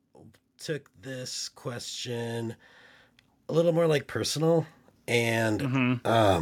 took this question a little more like personal and mm-hmm. um,